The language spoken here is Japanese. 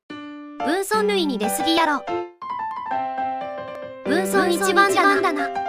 分村類に出すぎやろ分損1番だな